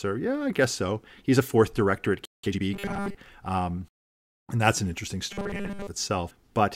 Yeah, I guess so. He's a fourth directorate KGB guy, um, and that's an interesting story in and of itself. But